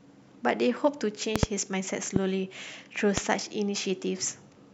but they hope to change his mindset slowly through such initiatives